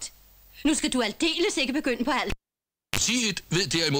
Nu skal du aldeles ikke begynde på alt Politiet ved derimod